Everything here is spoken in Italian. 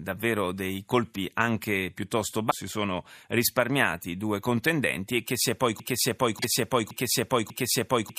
davvero dei colpi anche piuttosto si sono risparmiati i due contendenti e che